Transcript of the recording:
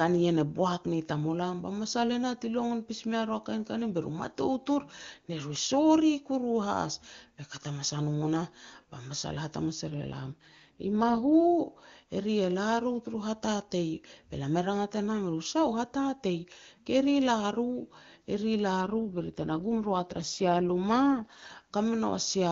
nien e boak ni tamulam ba masal e nah ti longon pes me ru a kain ka ien, be ru e mataut or ne ru i sori kuru has. Be kat hamas a no nah ba masal e hat hamas er e lam, "I mahu, eri e la ro turu hatatei." Be lam e rangat e nam eru, "Sah u hatatei", "Ke ri e la ro be ri te na gum ru a tara sia luma, ka me nou a sia